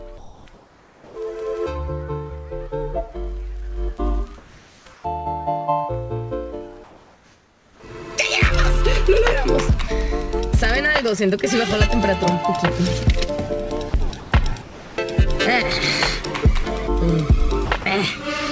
siento que sí bajó la temperatura un poquito. Ah.